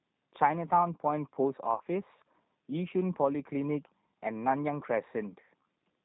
Chinatown Point Post Office Yishun Polyclinic and Nanyang Crescent